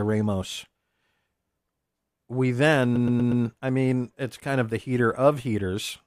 Venceremos. We then, I mean, it's kind of the heater of heaters.